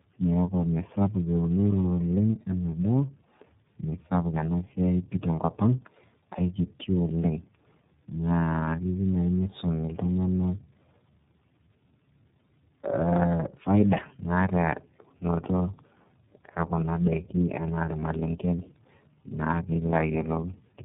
neeku mesapuk eunore oleng',ena daa misapuk ena siai, pii tenkop ang' aikiti oleng' naa keyieu naaji nisumi iltung'anak naata kuna daiki anaa irmalenken naa pee ilo ayiolou.